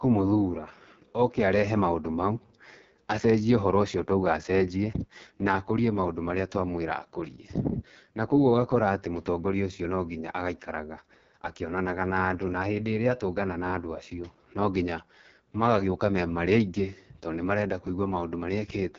kũmũthuura oke arehe maũndũ mau, acenjie ũhoro ũcio twauga acenjie, na akũrie maũndũ marĩa twamwĩra akũrie, na koguo ũgakora atĩ mũtongoria ũcio no nginya agaikaraga akĩonanaga na andũ na hĩndĩ ĩrĩa atũngana na andũ acio, no nginya magagĩũka marĩ aingĩ tondũ nĩ marenda kũigwa maũndũ marĩa ekĩte,